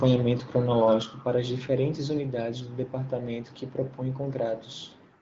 acompanhamento cronológico para as diferentes unidades do Departamento que propõem contratos.